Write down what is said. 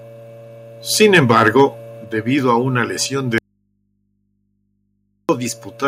Sin embargo, debido a una lesión de disputar